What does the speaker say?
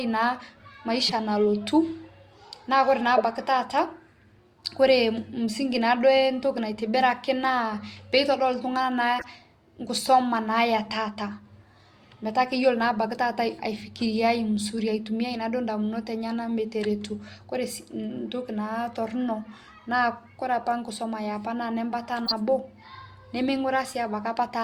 naa maisha nalotuu naa kore naa abaki taata kore msingi naaduo entoki naitibiraki naa peitodol ltungana naa lkusoma naa etaata metaa keyolo naa abaki taata aifikiriai muzuri aitumiyai naduo ndamunot enyanaa meteretuu kore sii ntoki naa tornoo kore apa nkisoma eapaa naa nembata naboo neimenguraa naa sii abaki apaa